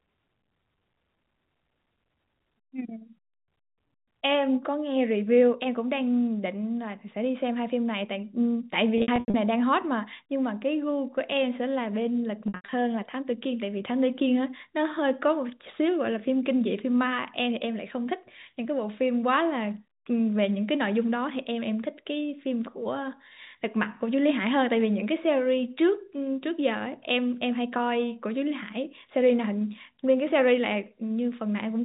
Em có nghe review, em cũng đang định là sẽ đi xem hai phim này tại ừ, tại vì hai phim này đang hot mà, nhưng mà cái gu của em sẽ là bên lật mặt hơn là Thám Tử Kiên tại vì Thám Tử Kiên á nó hơi có một xíu gọi là phim kinh dị, phim ma, em thì em lại không thích những cái bộ phim quá là ừ, về những cái nội dung đó thì em em thích cái phim của lật mặt của Chú Lý Hải hơn tại vì những cái series trước ừ, trước giờ ấy, em em hay coi của Chú Lý Hải, series nào hình- nguyên cái series là như phần nào em cũng